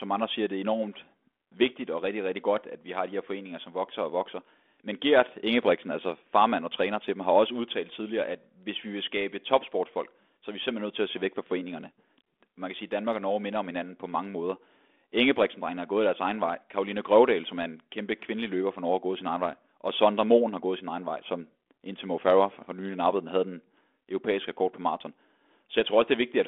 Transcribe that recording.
som andre siger, det er enormt vigtigt og rigtig, rigtig godt, at vi har de her foreninger, som vokser og vokser. Men Gert Ingebrigtsen, altså farmand og træner til dem, har også udtalt tidligere, at hvis vi vil skabe topsportfolk, så er vi simpelthen nødt til at se væk fra foreningerne. Man kan sige, at Danmark og Norge minder om hinanden på mange måder. ingebrigtsen har gået deres egen vej. Karoline Grøvdal, som er en kæmpe kvindelig løber fra Norge, har gået sin egen vej. Og Sondra Mohn har gået sin egen vej, som indtil Mo Farah for nylig nappede, den havde den europæiske rekord på maraton. Så jeg tror også, det er vigtigt, at